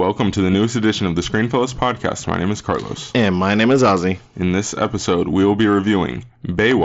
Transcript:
Welcome to the newest edition of the Screenfellas podcast. My name is Carlos. And my name is Ozzy. In this episode, we will be reviewing Baywatch